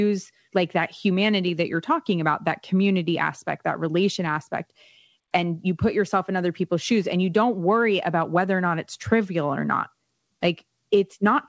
use like that humanity that you're talking about, that community aspect, that relation aspect, and you put yourself in other people's shoes and you don't worry about whether or not it's trivial or not. Like it's not